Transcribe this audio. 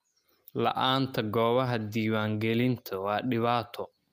La'aanta goobaha diiwaangelinta waa dhibaato.